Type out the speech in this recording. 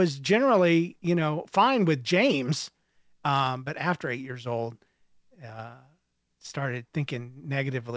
was generally, you know, fine with James. Um, but after eight years old, uh, started thinking negatively